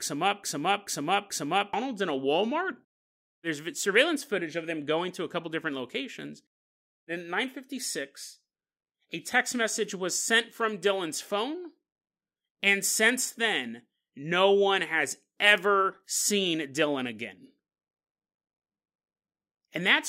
McDonald's and a Walmart. There's surveillance footage of them going to a couple different locations. Then 956, a text message was sent from Dylan's phone and since then, no one has ever seen Dylan again. And that's